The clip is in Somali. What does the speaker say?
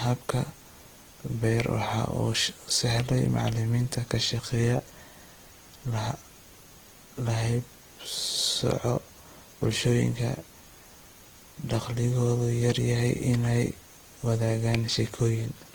habka PEER waxa uu u sahlay macalimiinta ka shaqeeya la haybsooco, bulshooyinka dakhligoodu yar yahay inay wadaagaan sheekooyin.